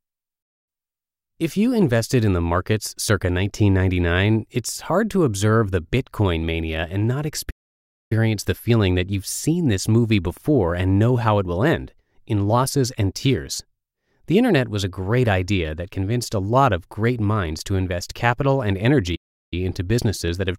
If you invested in the markets circa 1999, it's hard to observe the Bitcoin mania and not experience the feeling that you've seen this movie before and know how it will end in losses and tears. The internet was a great idea that convinced a lot of great minds to invest capital and energy into businesses that have